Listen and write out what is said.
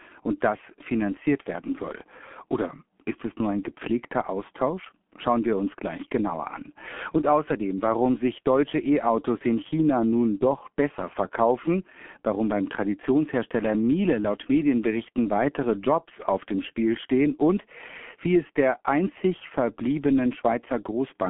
und das finanziert werden soll. Oder ist es nur ein gepflegter Austausch? Schauen wir uns gleich genauer an. Und außerdem, warum sich deutsche E-Autos in China nun doch besser verkaufen, warum beim Traditionshersteller Miele laut Medienberichten weitere Jobs auf dem Spiel stehen und wie es der einzig verbliebenen Schweizer Großbank